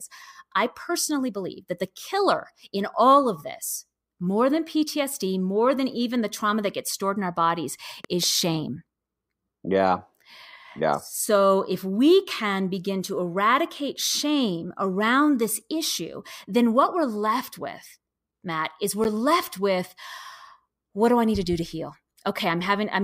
I personally believe that the killer in all of this, more than PTSD, more than even the trauma that gets stored in our bodies, is shame. Yeah. Yeah. So if we can begin to eradicate shame around this issue, then what we're left with, Matt, is we're left with what do I need to do to heal? Okay, I'm having I'm